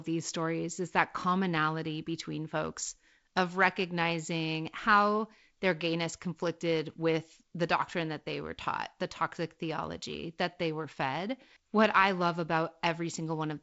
these stories is that commonality between folks of recognizing how their gayness conflicted with the doctrine that they were taught, the toxic theology that they were fed. What I love about every single one of